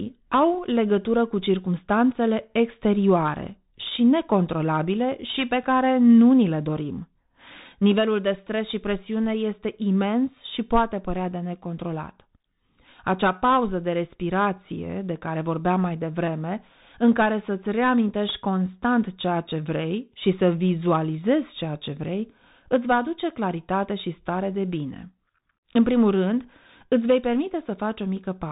au legătură cu circumstanțele exterioare și necontrolabile și pe care nu ni le dorim. Nivelul de stres și presiune este imens și poate părea de necontrolat. Acea pauză de respirație de care vorbeam mai devreme, în care să-ți reamintești constant ceea ce vrei și să vizualizezi ceea ce vrei, îți va aduce claritate și stare de bine. În primul rând, îți vei permite să faci o mică